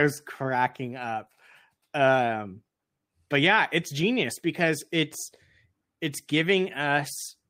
was cracking up. Um, but yeah, it's genius because it's it's giving us